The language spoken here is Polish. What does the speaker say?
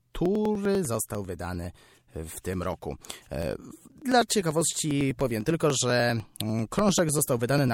który został wydany w tym roku. E, dla ciekawości powiem tylko, że mm, krążek został wydany